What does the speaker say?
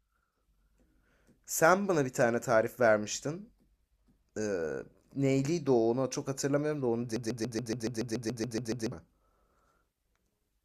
Sen bana bir tane tarif vermiştin. Ee, neyliydi o? Onu çok hatırlamıyorum da onu